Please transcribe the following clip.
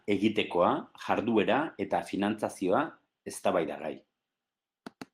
egitekoa, jarduera eta finantzazioa eztabaidagai.